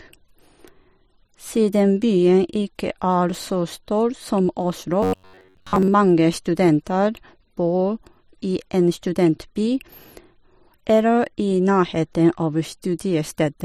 Siden byen ikke er så stor som Oslo, kan mange studenter bo i en studentby eller i nærheten av studiestedene.